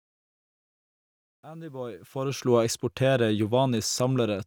Andyboy foreslo å eksportere Yovanys samlere